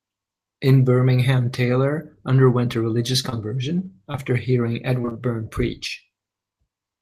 In Birmingham Taylor underwent a religious conversion, after hearing Edward Burn preach.